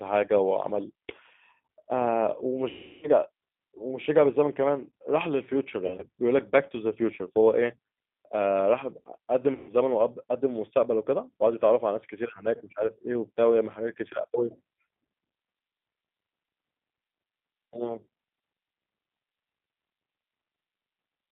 حاجه وعمل آه ومش رجع ومش رجع بالزمن كمان راح للفيوتشر يعني بيقول لك باك تو ذا فيوتشر فهو ايه آه راح قدم الزمن وقدم المستقبل وكده وقعد يتعرف على ناس كتير هناك مش عارف ايه وبتاع ويعمل حاجات كتير قوي مم.